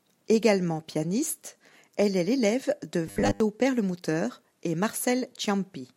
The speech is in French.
Egalement pianiste, elle est l'élève de Vlado Perlemuter et Marcel Ciampi.